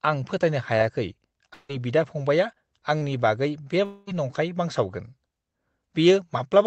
आं फोथायनो हायाखै बिदा-फंबायआ आंनि बागै बेबादि नंखाय बांसावगोन। बेयो माब्लाबाबो